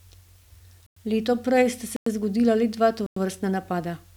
Leto prej sta se zgodila le dva tovrstna napada.